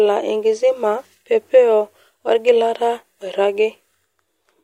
enkizima pepeo orgilata oiragi